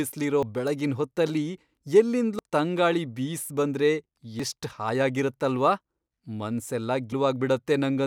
ಹೊಂಬಿಸ್ಲಿರೋ ಬೆಳಗಿನ್ ಹೊತ್ತಲ್ಲಿ ಎಲ್ಲಿಂದ್ಲೋ ತಂಗಾಳಿ ಬೀಸ್ ಬಂದ್ರೆ ಎಷ್ಟ್ ಹಾಯಾಗಿರತ್ತಲ್ವಾ, ಮನ್ಸೆಲ್ಲ ಗೆಲುವಾಗ್ಬಿಡತ್ತೆ